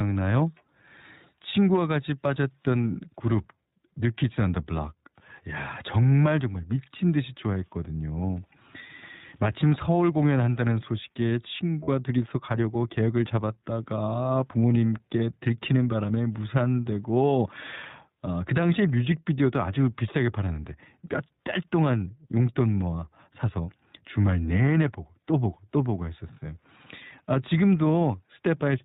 생각나요 친구와 같이 빠졌던 그룹 뉴키즈 언더 블락. 야, 정말 정말 미친 듯이 좋아했거든요. 마침 서울 공연한다는 소식에 친구와 둘이서 가려고 계획을 잡았다가 부모님께 들키는 바람에 무산되고 어, 그 당시에 뮤직비디오도 아주 비싸게 팔았는데 몇 달 동안 용돈 모아 사서 주말 내내 보고 또 보고 또 보고 했었어요. 아, 지금도 스텝 바이